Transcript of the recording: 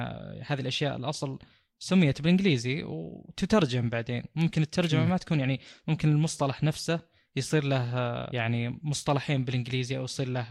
هذه الأشياء الأصل سميت بالانجليزي وتترجم بعدين ممكن الترجمه ما تكون يعني ممكن المصطلح نفسه يصير له يعني مصطلحين بالانجليزي او يصير